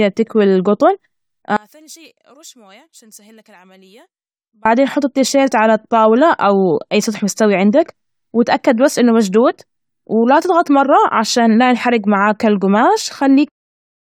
ال تكوي الجطن ثاني شي رش مويه عشان تسهلك العملية، بعدين حط التيشيرت على الطاولة أو أي سطح مستوي عندك، وأتأكد بس إنه مشدود ولا تضغط مرة عشان لا ينحرج معاك الجماش، خليك بشويش.